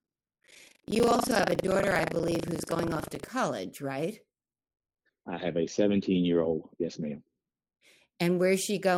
You also have a daughter, I believe, who's going off to college, right? I have a 17 year old. Yes, ma'am. And where's she